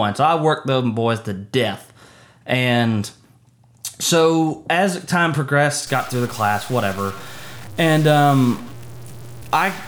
one So I worked them boys to death. And so as time progressed, got through the class, whatever. And um, I